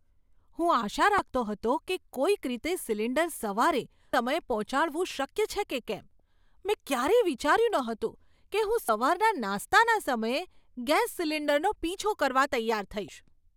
હું આશા રાખતો હતો કે કોઈક રીતે સિલિન્ડર સવારે સમયે પહોંચાડવું શક્ય છે કે કેમ. મેં ક્યારેય વિચાર્યું નહોતું કે હું સવારના નાસ્તાના સમયે ગેસ સિલિન્ડરનો પીછો કરવા તૈયાર થઈશ!